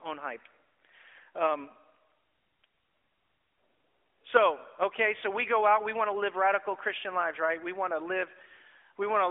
own hype. Um, so, okay, so we go out, we want to live radical Christian lives, right? We want to live, we want to